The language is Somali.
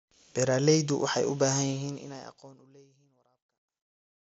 Beeraleydu waxay u baahan yihiin inay aqoon u leeyihiin waraabka.